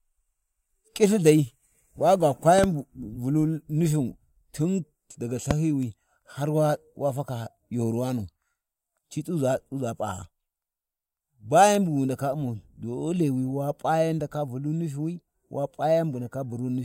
﻿ ƙilthi dai wa kwa yan Vulu kufyu, tun daga Lthahyiwi, har wa-wa fuka yoruwanu, ci ɗuza p’aa, dole wa p’a yan ndaka Vulu nufiwi, wa p’a yan ndaka buru